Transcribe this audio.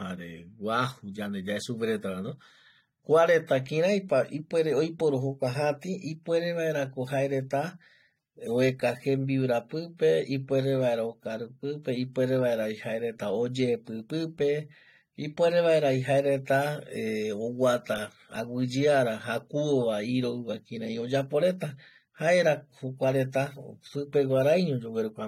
jare guaju yande yae supe retava kua reta kirai pa ipuere oiporu jokua jati ipuerevaera jaereta ueka jmbiura pipe ipuerevaera okaru pipe ipuerevaera jaereta oyepi pipe ipuerevaera jaereta oguata aguiyera jakuvo iroiba kirai oyapovaera reta jaera ko jokuareta supeguaraiño yogueru kua